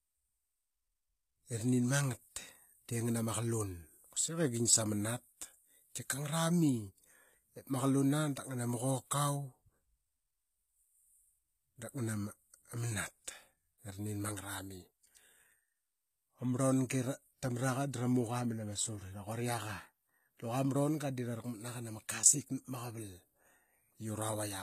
era nin mangat de ngana ma qalun. Kuasik i gingsa ma na t tika ngarami ip ma qulan aa dap ngana ma qokav da ngana ma nat ira nin. amgara mai. Ama arlonga irama raqa dara muqa mana ma surk. De quarikaqa arlanga de rarakmat naqa nama kasik nap ma qaval. I ura vaik aa